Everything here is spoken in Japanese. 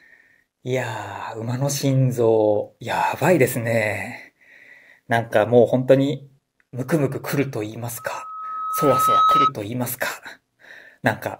いやー、馬の心臓、やばいですね。なんかもう本当に、ムクムク来ると言いますか、そわそわ来ると言いますか、なんか、